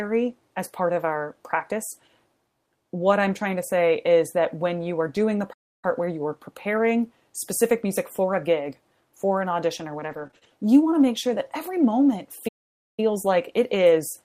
as part of our practice. What I'm trying to say is that when you are doing the part where you are preparing specific music for a gig, for an audition or whatever, you want to make sure that every moment feels like it is